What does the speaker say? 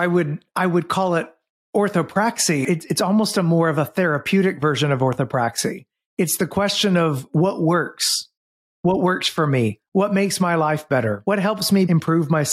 I would I would call it orthopraxy. it's almost a more of a therapeutic version of orthopraxy. It's the question of what works, what works for me, what makes my life better, what helps me improve